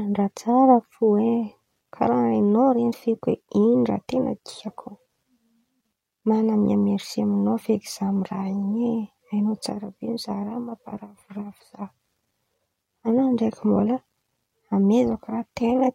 raha tsara fo e, karàha hain̈ao ren̈y feky oe ino raha ten̈a tiako, manamia mersy amin̈ao feky zaho amy raha in̈y e, hain̈ao tsara mizaha raha mamparavoravo zaho, an̈ao ndraiky mbala amezako raha ten̈a